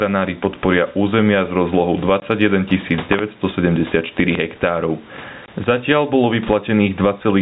ochranári podporia územia s rozlohou 21 974 hektárov. Zatiaľ bolo vyplatených 2,4